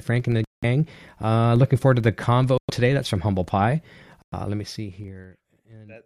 Frank and the gang. Uh, looking forward to the convo today. That's from Humble Pie. Uh, let me see here. And that,